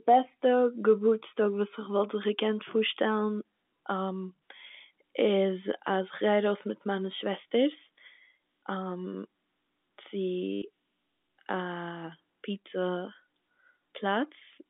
בעסטע געבורטס טאג וואס איך וואלט זיך געקענט פארשטעלן איז אז איך גיי ארויס מיט מיינע שוועסטערס צו א פיצא פלאץ